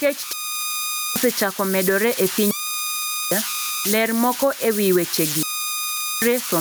mosechako medore e piny Ler moko ewi wechegi. Njore